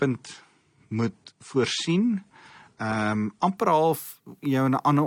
moet voorsien ehm um, amper half jou in 'n ander